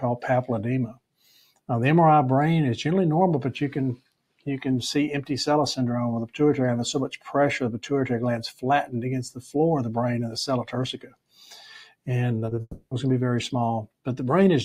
call papilledema. Uh, the MRI brain is generally normal, but you can you can see empty sella syndrome with the pituitary, and there's so much pressure the pituitary gland's flattened against the floor of the brain and the sella turcica and uh, the ventricles can be very small, but the brain is